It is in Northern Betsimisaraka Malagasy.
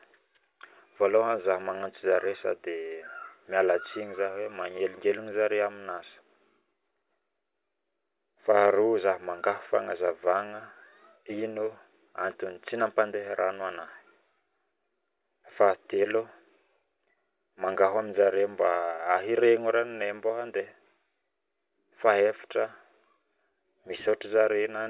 voalohany zaho magnatso sady mialatsigny zaho Magnelingeligny zare aminy asa faharoa zaho mangaho fagnazavagna ino antony tsy Napandeha rano anahy fahatelo mangaho amzare mba ahiregno ranonay mba andeha Fahaefatra misaotra zare